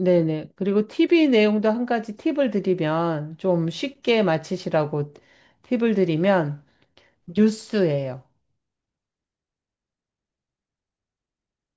네네. 그리고 TV 내용도 한 가지 팁을 드리면, 좀 쉽게 맞히시라고 팁을 드리면, 뉴스예요.